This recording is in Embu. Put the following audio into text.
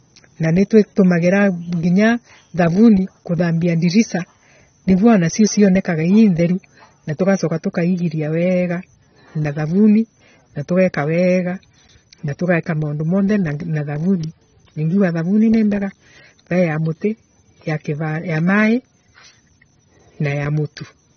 na nitutumagira nginya thavuni kuthambia ndirisa niguo anacio. cionekage ii ntheru na tugacoka tukaigiria wega na thavuni na tugeka weega maundu monthe na thavuni. Ningiuga thavuni ni mbega. vaii ya muti ya maii na ya mutu.